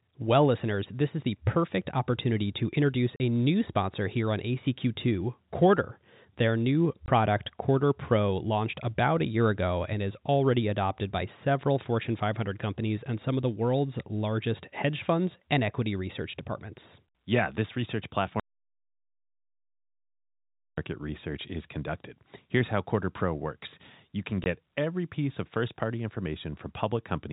Well, listeners, this is the perfect opportunity to introduce a new sponsor here on ACQ2 Quartr. Their new product, Quartr Pro, launched about a year ago and is already adopted by several Fortune 500 companies and some of the world's largest hedge funds and equity research departments. Yeah, this research platform market research is conducted. Here's how Quartr Pro works you can get every piece of first party information from public companies